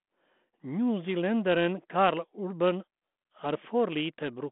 Newzealenderen Karl Urban er for lite